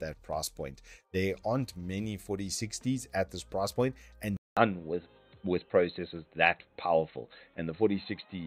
that price point. There aren't many 4060s at this price point and none with with processors that powerful. And the 4060